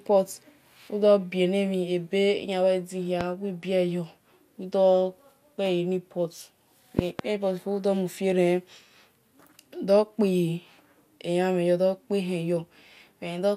pot udo bie mibe, udho bie yo. udho bie yi-eni pot udho mu fie- nen. udoho kpi elanm- hen yo, udho kpi ehen yo uwe gha dho